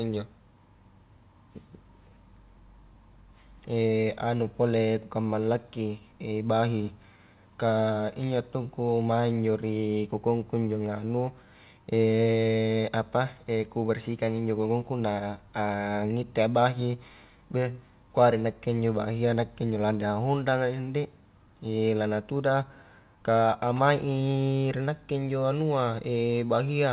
injo, anu pole kukamallakki bahi kah injo attungku mae injo ri kokongku injo nganu apa e kubersihkangi injo kokongku na angitte a bahi beh kuara nakke injo bahia nakke injo la nahundanga dende, la natuda a, kah amai i ri nakke injo anua bahia,